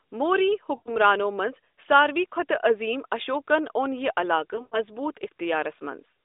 موری حُکمرانو منٛز ساروٕے کھوتہٕ عظیٖم اشوکن اوٚن یہِ علاقہٕ مضبوط اِختِیارَس مَنٛز۔